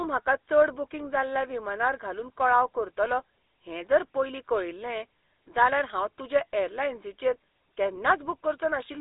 म्हाका चड बूकींग जाल्ल्या विमानार घालून कळाव करतलो हें जर पयलीं कळिल्लें जाल्यार हांव तुजे ऍरलाइनीचेर केन्नाच बुक करचों नाशिल्लो.